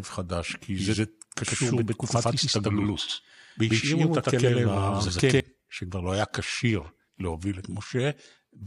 חדש, כי זה קשור בתקופת הסתגלות. והשאירו את הכלב הזקן, שכבר לא היה כשיר להוביל את משה,